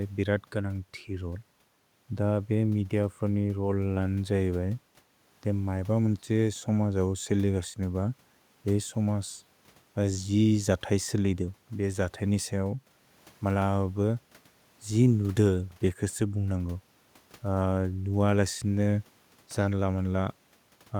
बिर्त् कनन्ग् त् र्ल्। द बे म्द्यफ्रन् र्ल् लन्ज इ बै, ते मैब मुन्छ् सोम ज्उ सेल्दिग सिनु ब, बे सोम ज् ज्थै सेल्दिउ। भे ज्थै नि स्उ, मला ब, ज् न्द् बे कसि बुन्ग्नन्ग्। नुअल सिनु त्सन् लमन्ल,